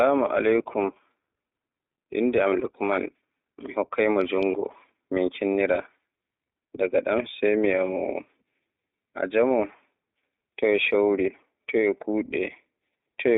Salamu alaikum. Innde am Lukman. MI hokkamo jungo, min kinnira. Daga ɗon sey mi yi'a a jaamo, toy showri, toy kuude, toy